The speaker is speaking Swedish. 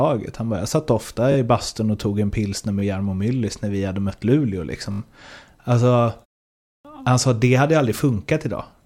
Han bara, jag satt ofta i bastun och tog en pilsner med Jarmo Myllys när vi hade mött Luleå. Liksom. Alltså, han sa, att det hade aldrig funkat idag.